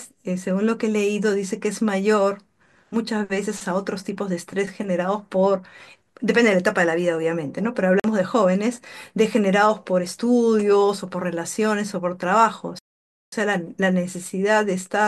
eh, según lo que he leído, dice que es mayor muchas veces a otros tipos de estrés generados por Depende de la etapa de la vida, obviamente, ¿no? Pero hablamos de jóvenes degenerados por estudios o por relaciones o por trabajo. O sea, la, la necesidad de estar